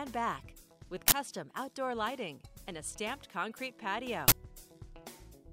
and back, with custom outdoor lighting and a stamped concrete patio.